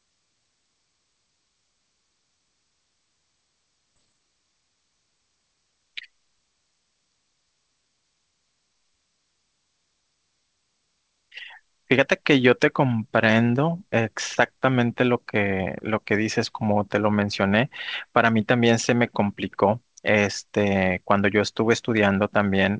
Fíjate que yo te comprendo exactamente lo que, lo que dices, como te lo mencioné. Para mí también se me complicó, este, cuando yo estuve estudiando también,